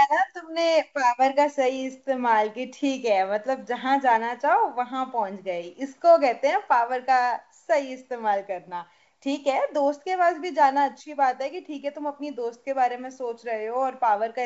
ना तुमने पावर का सही इस्तेमाल की ठीक है मतलब जहां जाना चाहो वहां पहुंच गई इसको कहते हैं पावर का सही इस्तेमाल करना ठीक है दोस्त के पास भी जाना अच्छी बात है कि ठीक है तुम अपनी दोस्त के बारे में सोच रहे हो और पावर का